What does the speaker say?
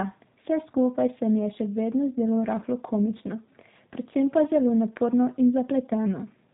vse skupaj se mi je še vedno zdelo rahlo komično, predvsem pa zelo naporno in zapleteno.